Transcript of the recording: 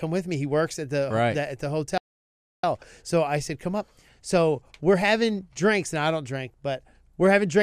come with me. He works at the, right. the at the hotel. So I said, come up. So we're having drinks, and I don't drink, but we're having drinks